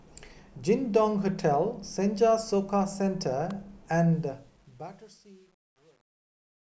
Jin Dong Hotel Senja Soka Centre and Battersea Road